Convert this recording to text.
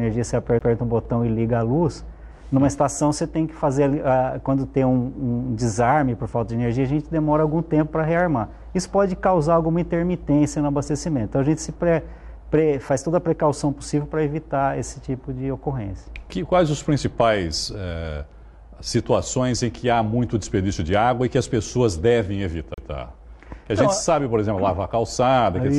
energia, você aperta um botão e liga a luz. Numa estação, você tem que fazer, ah, quando tem um, um desarme por falta de energia, a gente demora algum tempo para rearmar. Isso pode causar alguma intermitência no abastecimento. Então a gente se pré, faz toda a precaução possível para evitar esse tipo de ocorrência. Que, quais os principais eh, situações em que há muito desperdício de água e que as pessoas devem evitar. A então, gente sabe, por exemplo, lavar calçada, que isso.